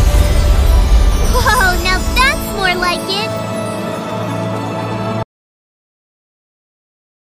Whoa, now that's more like it.